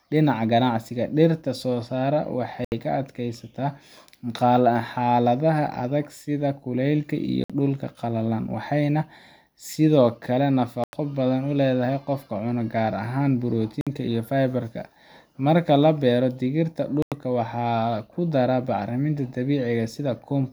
dhinaca ganacsiga. Digirta sooraha waxay u adkaysataa xaaladaha adag sida kulaylka iyo dhulka qalalan, waxayna sidoo kale nafaqo badan u leedahay qofka cuna, gaar ahaan borotiin iyo fiber Marka la beero digirta, dhulka waxaan ku daraa bacriminta dabiiciga ah sida compost